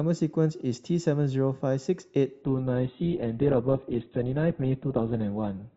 number sequence is T seven zero five six eight two nine C and date of birth is twenty nine May two thousand and one